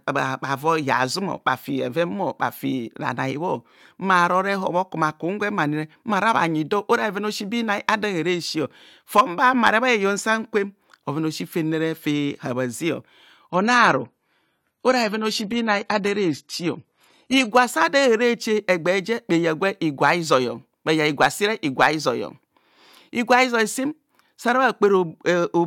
bhavo bhe ven bho bhafi ranai bho, mma bha hor rohob a'kum akum sem bhanyi dor mme sio ora bhe ven a'osi ba inai abo ehere si, fon ba bha mare bha heyo sankwem bhoven a'osi fene fe habhaze onaru ora bheven a'osi ba inai a dor eresi higwa sa dor ehere che egbaje eya si higwa a'izoi bhaya higwa sire higwa a’ hizoi higwa a'dizoi sahara gbakpe